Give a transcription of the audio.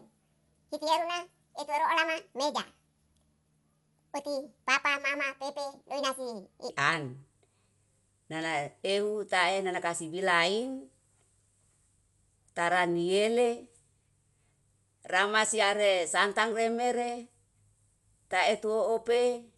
Hitieru na etuero olama meja, uti papa, mama, pepe, doe nasi i an. Nana euw tae nana kasibilaing taraniele ramasi are santang remere taetu ope.